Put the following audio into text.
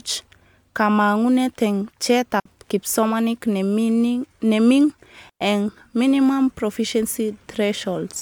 kamangunet eng bjeetab kipsomanink neming eng Minimum Proficiency Threshold